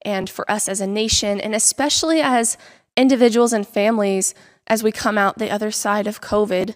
and for us as a nation, and especially as individuals and families as we come out the other side of COVID,